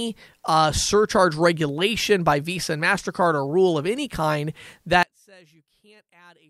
uh, surcharge regulation by Visa and MasterCard or rule of any kind that says you can't add a